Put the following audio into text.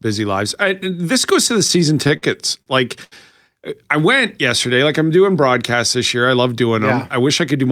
busy lives. I, this goes to the season tickets. Like I went yesterday. Like I'm doing broadcasts this year. I love doing them. Yeah. I wish I could do